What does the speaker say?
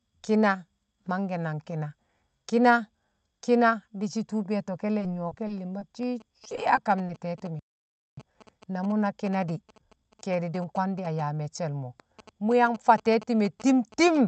ki̱na mangke̱ nang ki̱na, ki̱na, di̱shi tṵṵ be̱e̱to̱ke̱ le̱ nyo̱ke̱l li̱ma swi̱-swi̱ a kam ne̱ te̱tṵme̱, na mṵ na ki̱na di̱ kedi̱ di̱ nkwandi̱ a yaa me̱cce̱ mo̱ mṵ yang fa te̱be̱me̱ ti̱m ti̱m